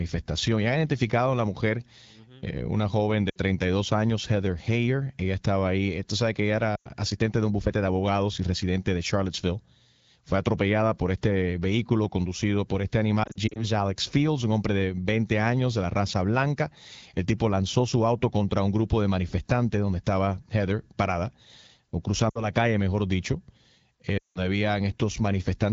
manifestación. Y han identificado a la mujer, eh, una joven de 32 años, Heather Hayer. Ella estaba ahí. Esto eh, sabe que ella era asistente de un bufete de abogados y residente de Charlottesville fue atropellada por este vehículo conducido por este animal James Alex Fields, un hombre de 20 años de la raza blanca. El tipo lanzó su auto contra un grupo de manifestantes donde estaba Heather parada, o cruzando la calle, mejor dicho, eh, habían estos manifestantes